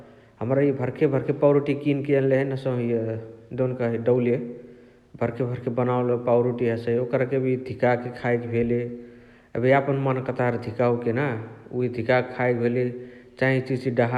हमरा भर्खे भर्खे पौरोटिया किनके एनले हैने हसहु इअ देउनकही डौले । भर्खे भर्खे बनावल पाउरोटी हसइ ओकरके एबे धिकाके खाएके भेले । एबे यापन मन कतहर धिकावके ना । उहे धिकाके खाएके भेले चाही इचिहिची